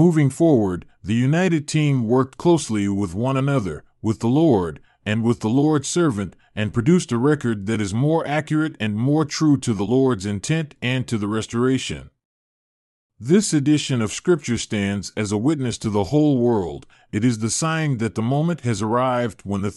Moving forward, the united team worked closely with one another, with the Lord, and with the Lord's servant, and produced a record that is more accurate and more true to the Lord's intent and to the restoration. This edition of Scripture stands as a witness to the whole world. It is the sign that the moment has arrived when the